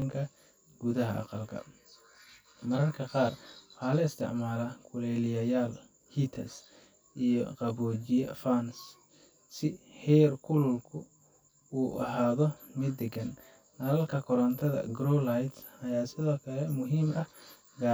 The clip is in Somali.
gudaha aqalka. Mararka qaar, waxaa la isticmaalaa kuleyliyeyaal heaters iyo qaboojiye fans[cs si heerkulku u ahaado mid deggan. Nalalka korontada grow lights ayaa sidoo kale muhiim ah, gaar